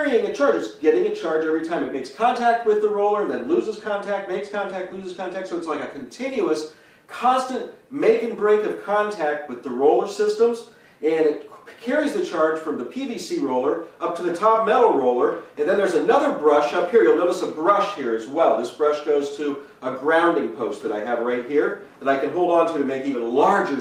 carrying a charge. It's getting a charge every time. It makes contact with the roller and then loses contact, makes contact, loses contact. So it's like a continuous, constant make and break of contact with the roller systems. And it carries the charge from the PVC roller up to the top metal roller, and then there's another brush up here. You'll notice a brush here as well. This brush goes to a grounding post that I have right here that I can hold on to to make even larger